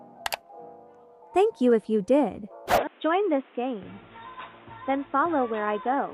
Thank you if you did. Join this game. Then follow where I go.